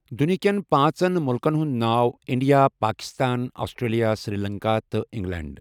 دُنہکٮ۪ن پٲنٛژَن مُلکَن ہُنٛد ناو اِنڈیا، پاکِستان، آسٹریلیا، سری لنکا، تہٕ انگلینڈ.